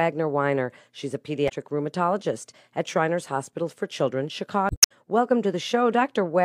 Wagner Weiner. She's a pediatric rheumatologist at Shriners Hospital for Children, Chicago. Welcome to the show, Dr.